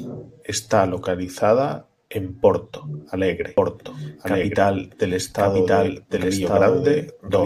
Está localizada en Porto Alegre, capital del estado del Rio Grande do